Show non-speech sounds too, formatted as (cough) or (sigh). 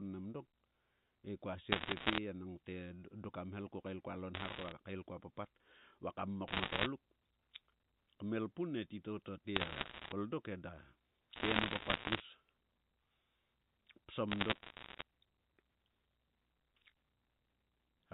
kun mnam dok, he kua sir tete enangthe dok a mhel. ko kael kualo nhar kua kael kuo papat va ka mmok mo tgoluk, kmelpun e titou to (hesitation) tkol dok eda. Te en o papat tgus, psom dok